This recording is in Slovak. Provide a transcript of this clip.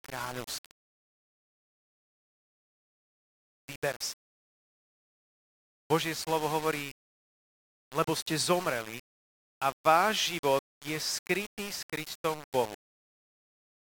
kráľovský. Vyber si. Božie slovo hovorí, lebo ste zomreli a váš život je skrytý s Kristom v Bohu.